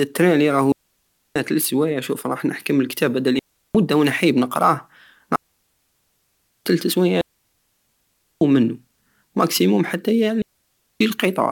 التران الي راه تلت سوايع شوف راح نحكم لكتاب هدا الي مدة وانا حايب نقراه فتلت سوايع منو الماكسيموم حتى يعني القطار